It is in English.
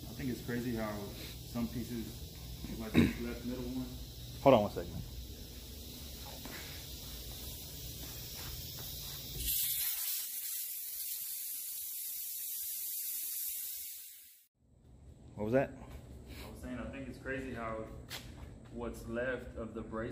think it's crazy how some pieces, like this left middle one. Hold on one second. What was that? I was saying, I think it's crazy how what's left of the